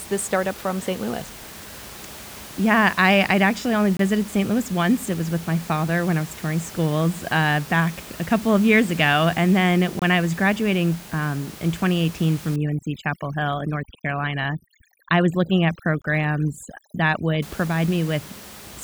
this startup from St. Louis? Yeah, I, would actually only visited St. Louis once. It was with my father when I was touring schools uh, back a couple of years ago. And then when I was graduating um, in 2018 from UNC Chapel Hill in North Carolina, I was looking at programs that would provide me with